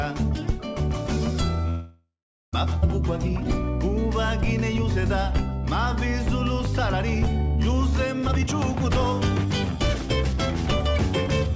Mapeka magukwagi Uvagine yuzeda Mavizulu sarari Yuze mavichukuto